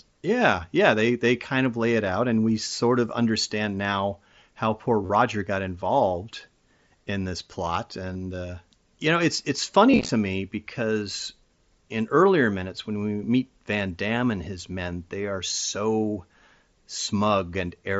yeah yeah they they kind of lay it out and we sort of understand now how poor roger got involved in this plot and uh, you know it's it's funny to me because in earlier minutes when we meet Vandamm and his men they are so smug and